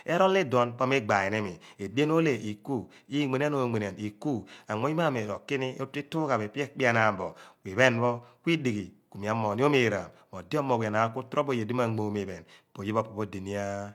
Erool iduon po migha ayan imi edien olhe iku inmenian iku anmuny pho ami rokini otu ituugha pho ipe ekpieanaan bo iphen pho kuidighi ki mi amoogh ni omeeraam mo odi omooghlohe enaan pho ku trobo oye di ma moom iphen pho po oye pho opo pho